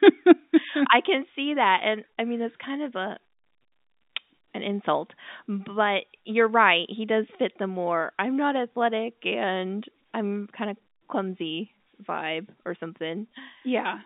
I can see that. And I mean, that's kind of a an insult, but you're right. He does fit the more I'm not athletic and I'm kind of clumsy vibe or something. Yeah.